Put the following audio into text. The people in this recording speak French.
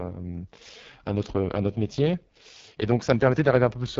à, notre, à notre métier. Et donc ça me permettait d'arriver un peu plus